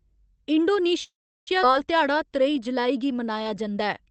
Indonesia बाल ध्याड़ा त्रेई जुलाई गी मनाया जंदा ऐ।